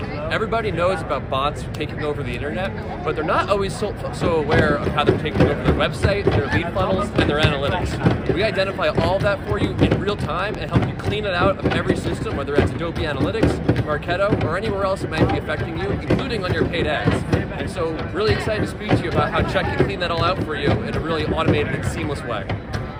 Everybody knows about bots taking over the internet, but they're not always so, so aware of how they're taking over their website, their lead funnels, and their analytics. We identify all that for you in real time and help you clean it out of every system, whether that's Adobe Analytics, Marketo, or anywhere else it might be affecting you, including on your paid ads. And so, really excited to speak to you about how Check can clean that all out for you in a really automated and seamless way.